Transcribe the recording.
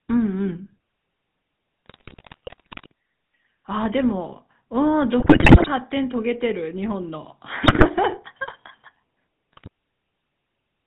うんうん。あ、でも、うん、独自の発展遂げてる、日本の。